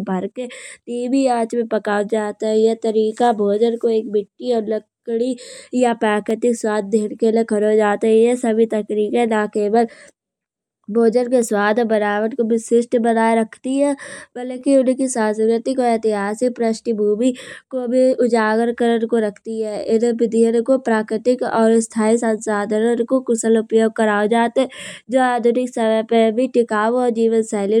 भरके धीमी आँच में पकाओ जात है। यह तरीका भोजन को एक मिट्टी और लकड़ी ये प्राकृतिक स्वाद देन के लाने करो जात है। यह सबही तकनीके ना केवल भोजन को स्वाद बनावन को विशिष्ट बनाये रखती है। वह लेकिन उनकी सांस्कृतिक ऐतिहासिक प्रश्ठभूमि को उजागर करन को रखती है। एन विधियान को प्राकृतिक और स्थायी संसाधनन को कुशल उपयोग कराओ जात है। जो आधुनिक समय पे भी टिकाऊ और जीवन शैलियान